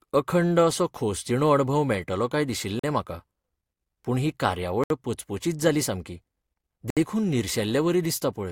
अखंड असो खोसदिणो अणभव मेळटलो काय दिशिल्लें म्हाका, पूण ही कार्यावळ पचपचीत जाली सामकी, देखून निर्शेल्लेवरी दिसता पळय.